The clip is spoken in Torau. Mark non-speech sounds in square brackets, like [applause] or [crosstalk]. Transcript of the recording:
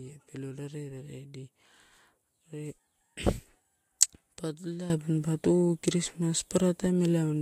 pelo raeraedia, are [noise] pa ela patu krismas papara taim ela